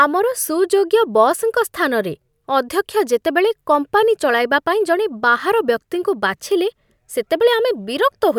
ଆମର ସୁଯୋଗ୍ୟ ବସ୍‌ଙ୍କ ସ୍ଥାନରେ ଅଧ୍ୟକ୍ଷ ଯେତେବେଳେ କମ୍ପାନୀ ଚଳାଇବା ପାଇଁ ଜଣେ ବାହାର ବ୍ୟକ୍ତିଙ୍କୁ ବାଛିଲେ, ସେତେବେଳେ ଆମେ ବିରକ୍ତ